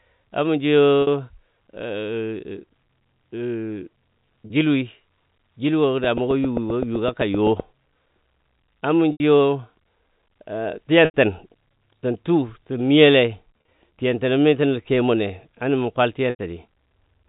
a mɔ jwiyo julu julu wo na mugɔ yuu gəgəm yugɔ ka yo, a mɔ jwiyo tiyantən sən tuu sən miyo lei tiyan tənə mitə nəl kemun ne a nəmɔ mɔ kwal tiyantəni